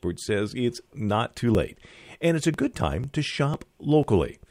says it's not too late, and it's a good time to shop locally.